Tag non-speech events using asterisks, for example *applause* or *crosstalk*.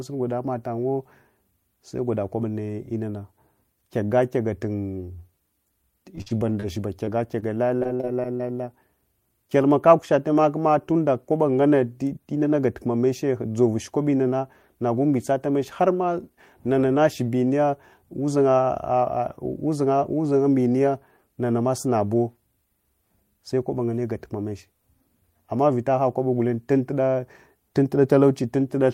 sun gwada matangnuwo segwa da kwabanne, kyagakyaga tun shiba ndashiba kyagakyaga lalalala kyam kakushatamakma tunda kwaba nganne tu inana gatuma meche doruch kobinuna nagu mbetsatameche harma nanana shbiniya, uzaghun *hesitation* mbiniya nanama sunabuwa schoba nganne gatturna meche amna vita hakwabawa gulenye tuntuda takuchi tuntuda.